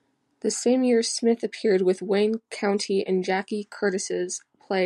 The same year Smith appeared with Wayne County in Jackie Curtis's play